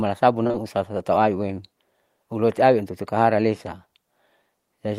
usa tau auem ulowoti au tutu kahara lesa sa